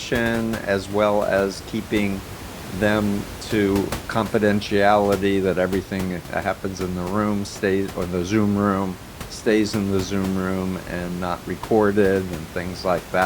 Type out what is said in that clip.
as well as keeping them to confidentiality that everything that happens in the room stays or the Zoom room stays in the Zoom room and not recorded and things like